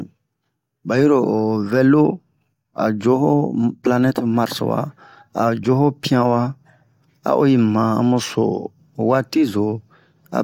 ba yiro o vɛ lo a jo ho planɛt marsiwa a'o jo ho piyan wa a'o yi ma amu so o waati zo a